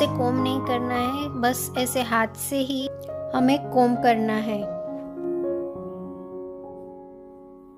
से कोम नहीं करना है बस ऐसे हाथ से ही हमें कोम करना है